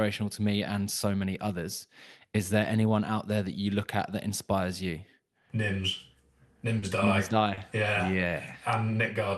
inspirational to me and so many others is there anyone out there that you look at that inspires you nims Nimsdai nims die yeah yeah and nick gardner